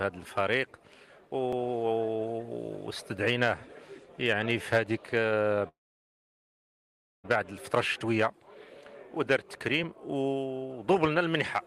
بهذا الفريق واستدعيناه يعني في هذيك آه، بعد الفترة الشتوية ودار التكريم وضوبلنا المنحة